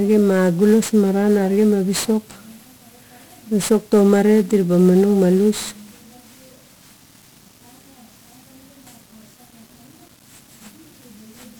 arixen ma gulos maran arixe ma visok ne dina ba onon malus isok tomare diraba monong malus